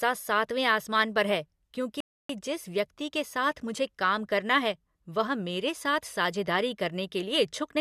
सातवें आसमान पर है क्योंकि जिस व्यक्ति के साथ मुझे काम करना है वह मेरे साथ साझेदारी करने के लिए इच्छुक